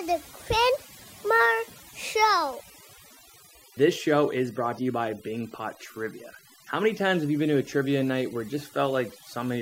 the Quinn Marr Show. This show is brought to you by Bing Pot Trivia. How many times have you been to a trivia night where it just felt like somebody